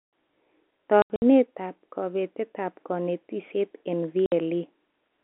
Tobenetab kabetetab konetishet eng VLE